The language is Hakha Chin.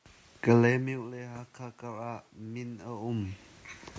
Kalemyo le Hakha kar ah min a um.